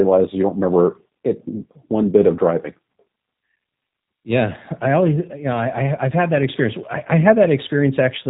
realize you don't remember it one bit of driving. Yeah, I always you know I, I have had that experience. I, I had that experience actually